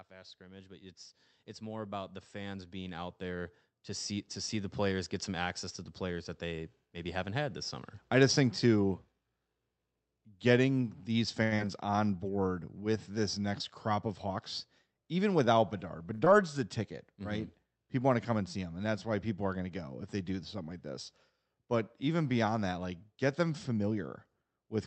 half-ass scrimmage, but it's it's more about the fans being out there to see to see the players get some access to the players that they maybe haven't had this summer. I just think too getting these fans on board with this next crop of Hawks, even without Bedard. Bedard's the ticket, mm-hmm. right? Mm-hmm. People want to come and see him, and that's why people are going to go if they do something like this. But even beyond that, like get them familiar with